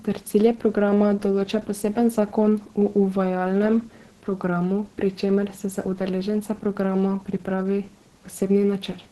ter cilje programa določa poseben zakon o uvajalnem programu, pri čemer se za udeležence programa pripravi osebni načrt.